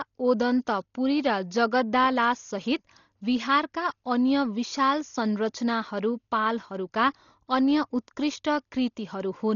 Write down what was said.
ओदन्तपुरी र जगद्दालासहित विहारका अन्य विशाल संरचनाहरू पालहरूका अन्य उत्कृष्ट कृतिहरू हुन्।